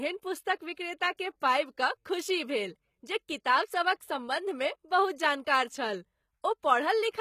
एहन पुस्तक विक्रेताकेँ पाबि कऽ खुशी भेल जे किताबसभक सम्बन्धमे बहुत जानकार छल। ओ पढ़ल लिखल